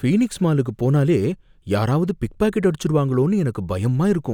Phoenix மாலுக்கு போனாலே யாராவது பிக்பாக்கெட் அடிச்சுருவாங்களோனு எனக்கு பயமாக இருக்கும்.